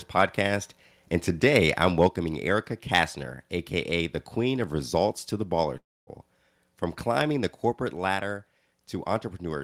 podcast, and today I'm welcoming Erica Kastner, aka the Queen of Results, to the Baller Circle. From climbing the corporate ladder to entrepreneurship,